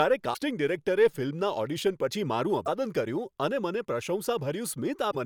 જ્યારે કાસ્ટિંગ ડિરેક્ટરે ફિલ્મના ઓડિશન પછી મારું અભિવાદન કર્યું અને મને પ્રશંસાભર્યું સ્મિત